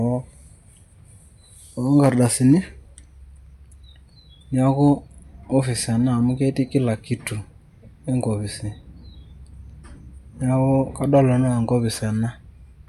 onkardasini, neeku ofis ena amu ketii kila kitu enkopis. Neeku kadolta nanu enaa enkopis ena.